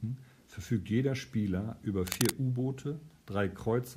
verfügt jeder Spieler über vier U-Boote, drei Kreuzer,